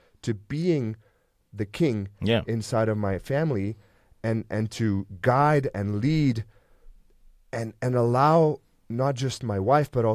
to being the king yeah. inside of my family and and to guide and lead and and allow not just my wife but